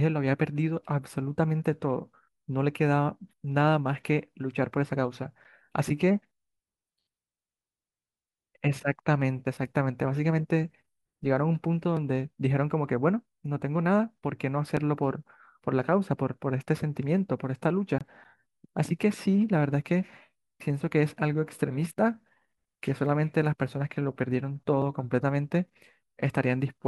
lo había perdido absolutamente todo. No le quedaba nada más que luchar por esa causa. Así que... Exactamente, exactamente. Básicamente llegaron a un punto donde dijeron como que, bueno, no tengo nada, ¿por qué no hacerlo por, por la causa, por, por este sentimiento, por esta lucha? Así que sí, la verdad es que pienso que es algo extremista, que solamente las personas que lo perdieron todo completamente estarían dispuestos